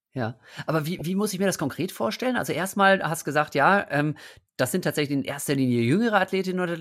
Ja, aber wie, wie muss ich mir das konkret vorstellen? Also erstmal hast du gesagt, ja, ähm, das sind tatsächlich in erster Linie jüngere Athletinnen und